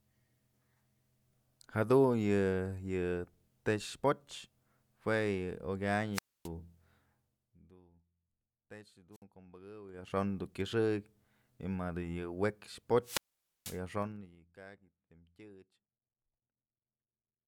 jaduyë tex poch jue yë okyanë dun tex jedun yajxon dun kyëxëk y madë yë wekx poch yajxon yë ka'ak jyan tëm tyëch.